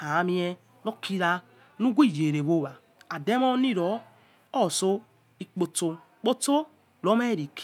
rekha hokhai lughi yero owa, aude eniowiro osohi ikposo okposo limemike